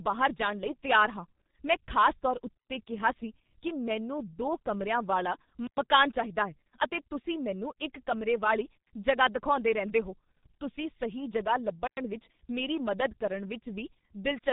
ਬਾਹਰ ਜਾਣ ਲਈ ਤਿਆਰ ਹਾਂ। ਮੈਂ ਖ਼ਾਸ ਤੌਰ ਉੱਤੇ ਕਿਹਾ ਸੀ ਕੀ ਮੈਨੂੰ ਦੋ ਕਮਰਿਆ ਵਾਲਾ ਮਕਾਨ ਚਾਹੀਦਾ ਹੈ ਅਤੇ ਤੁਸੀਂ ਮੈਨੂੰ ਇੱਕ ਕਮਰੇ ਵਾਲੀ ਜਗ੍ਹਾ ਦਿਖਾਉਂਦੇ ਰਹਿੰਦੇ ਹੋ। ਤੁਸੀਂ ਸਹੀ ਜਗ੍ਹਾ ਲੱਭਣ ਵਿੱਚ ਮੇਰੀ ਮਦਦ ਕਰਨ ਵਿੱਚ ਵੀ ਦਿਲਚਸਪੀ